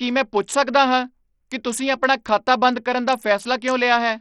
ਮੈਂ ਪੁੱਛ ਸਕਦਾ ਹਾਂ ਕਿ ਤੁਸੀਂ ਆਪਣਾ ਖਾਤਾ ਬੰਦ ਕਰਨ ਦਾ ਫੈਸਲਾ ਕਿਉਂ ਲਿਆ ਹੈ?